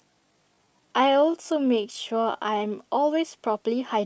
I also make sure I am always properly